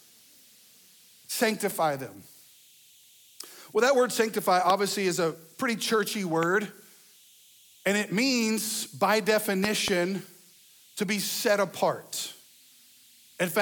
Sanctify them. Well, that word sanctify obviously is a pretty churchy word. And it means, by definition, to be set apart. In